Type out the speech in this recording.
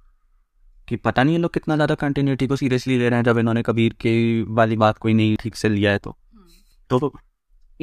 कि पता नहीं ये लोग कितना ज़्यादा कंटिन्यूटी को सीरियसली ले रहे हैं जब इन्होंने कबीर के वाली बात कोई नहीं ठीक से लिया है तो हम्म। तो